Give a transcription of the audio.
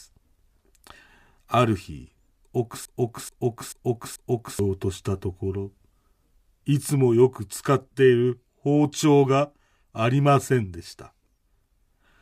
すある日奥さようとしたところいつもよく使っている包丁がありませんでした